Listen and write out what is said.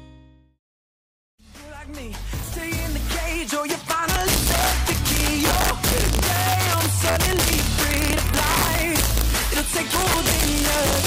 Like me, stay in the cage or you finally set the key. Oh, damn, suddenly you're free to fly. It'll take the other